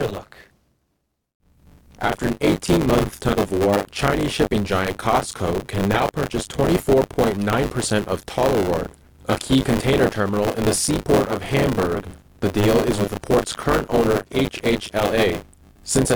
look. After an 18 month tug of war, Chinese shipping giant COSCO can now purchase 24.9% of Tollerort, a key container terminal in the seaport of Hamburg. The deal is with the port's current owner, HHLA. Since